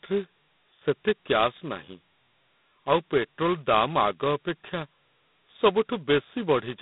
ସେତେ କ୍ୟାଶ୍ ନାହିଁ ଆଉ ପେଟ୍ରୋଲ ଦାମ୍ ଆଗ ଅପେକ୍ଷା ସବୁଠୁ ବେଶି ବଢ଼ିଯାଇଚି